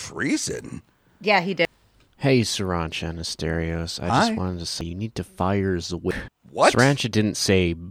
treason. Yeah, he did. Hey, Sriracha and Asterios. I Hi. just wanted to say you need to fire Zwick. What? Sriracha didn't say